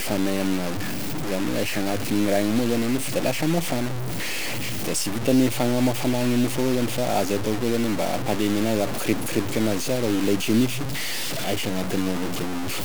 hafanay aminazy, izany hoe ahisy agnatiny raha igny amign'ao zany e mofo da lasa mafana, da sy vitan'e fagnamafanany mofo evao fa aza atao koa zany e mampalemy enazy tsara mba hampikirepikirepiky enazy tsara mba ho laitr'e nify da ahisy amignao avao koa i mofo.